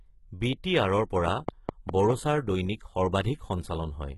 বি.টি.আৰ-ৰ পৰা বোড়োচাৰ দৈনিক সৰ্বাধিক সঞ্চালন হয়।